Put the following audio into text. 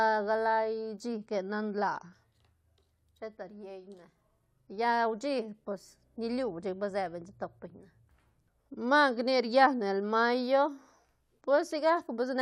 ga lai shí que nan laa sheta rieñ ne lla uishi pues ñiliu chic ba se beñ chic top beñ ne, mang nic riane mayo pues sigac ba se ne